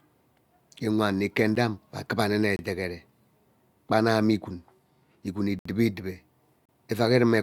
yen wan nne ike nram vaa kuvaa nne edegere. Kpana mme igwin, igwin idube idube efack irume